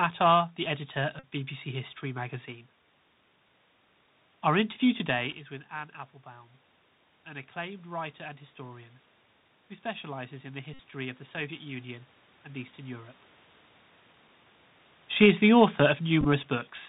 Attar, the editor of BBC History magazine. Our interview today is with Anne Applebaum, an acclaimed writer and historian who specialises in the history of the Soviet Union and Eastern Europe. She is the author of numerous books,